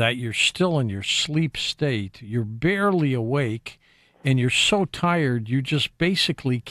that you're still in your sleep state. You're barely awake, and you're so tired you just basically